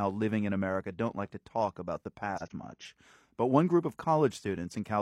living in America don't like to talk about the past much. But one group of college students in